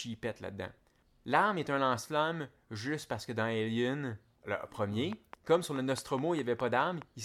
cheapettes là-dedans. L'arme est un lance-flamme juste parce que dans Alien, le premier, mm. comme sur le Nostromo, il n'y avait pas d'arme, il